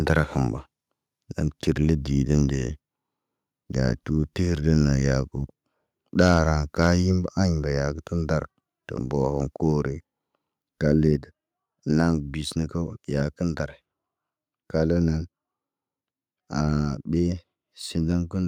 ndəra humba, an tir lede inde, yatu terde na yaaku. Ɗara kayimba ay mba yagə tundar. Tombo oŋg kure, kalidə. Naŋg bisna kow yakəndare. Kalənə hesitation, ɓe sindan kə